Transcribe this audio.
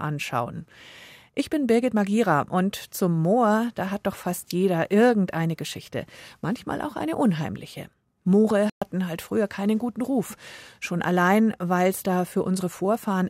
anschauen. Ich bin Birgit Magira und zum Moor, da hat doch fast jeder irgendeine Geschichte, manchmal auch eine unheimliche. Moore hatten halt früher keinen guten Ruf. Schon allein, weil es da für unsere Vorfahren